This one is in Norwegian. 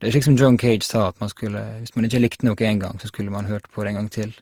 Det er slik som John Cage sa, at man skulle hvis man ikke likte noe én gang, så skulle man hørt på det en gang til.